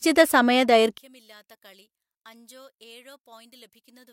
സമയ ദൈർഘ്യമില്ലാത്ത കളി അഞ്ചോ ഏഴോ പോയിന്റ് ലഭിക്കുന്നതുവരെ